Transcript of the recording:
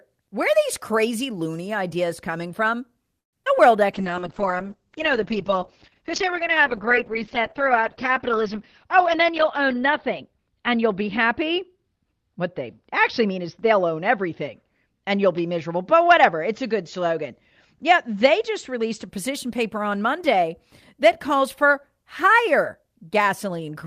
Where are these crazy loony ideas coming from? The World Economic Forum, you know, the people who say we're going to have a great reset, throughout capitalism. Oh, and then you'll own nothing and you'll be happy. What they actually mean is they'll own everything and you'll be miserable, but whatever. It's a good slogan. Yeah, they just released a position paper on Monday that calls for higher gasoline